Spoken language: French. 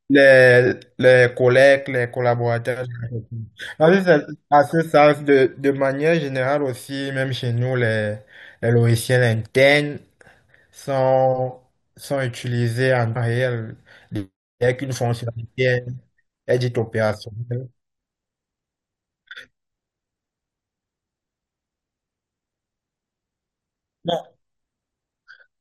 les, les collègues, les collaborateurs. Dans ce sens- à ce sens, de, de manière générale aussi, même chez nous, les, les logiciels internes sont, sont utilisés en réel dès qu'une fonctionnalité est dite opérationnelle.